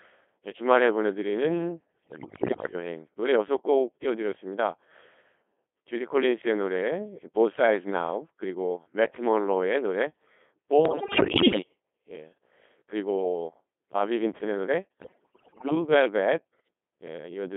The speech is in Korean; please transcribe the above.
예, 주말에 보내드리는 예, 무인 음악 여행 노래 여섯 곡 띄워드렸습니다. 주디 콜린스의 노래 Both Sides Now 그리고 매트 먼로의 노래 Born Free 예, 그리고 바비 빈튼의 노래 Blue Velvet 예, 이어들신